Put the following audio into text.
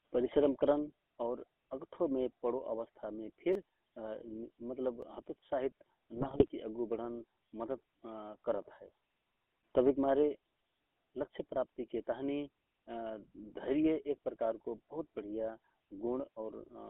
परिश्रम और अगठो मे पडो अवस्थाके फिर मतलब हतोत्साहि नहोनके मद्दत करत हए । तवहिक मारे लक्ष्य प्राप्तीके ताँहि धर्य एक प्रकारको बहुत वढीया गुण और